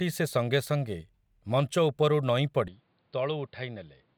ସେ ସଙ୍ଗେ ସଙ୍ଗେ, ମଞ୍ଚ ଉପରୁ ନଇଁପଡ଼ି, ତଳୁ ଉଠାଇନେଲେ,